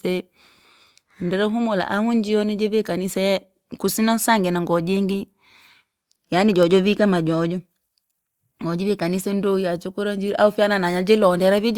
ndiri humula ahu njiyo nijivika nise, kusina sangi na ngoo jingi. Yaani jojo vi kama jojo! Mojivika nise ndowi yachu kura jira au fyana nana jilondere vi